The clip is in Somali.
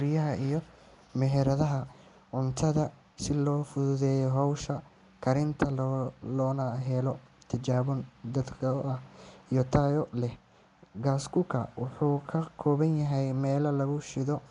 guryaha iyo meheradaha cuntada si loo fududeeyo hawsha karinta loona helo natiijooyin dhakhso iyo tayo leh. Gas cooker wuxuu ka kooban yahay meel lagu shido